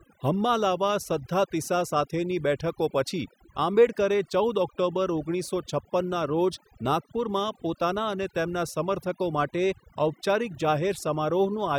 હમ્માલાવા સદ્ધાતિસા સાથેની બેઠકો પછી, આંબેડકરે ચૌદ ઓક્ટોબર ઓગણીસસો છપ્પનના રોજ નાગપુરમાં પોતાના અને તેમના સમર્થકો માટે ઔપચારિક જાહેર સમારોહનું